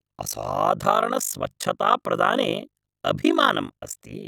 असाधारणस्वच्छताप्रदाने अभिमानम् अस्ति।